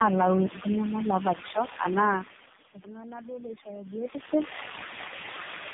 alau iltung'ana obakisho ashu eloishooyo biotisho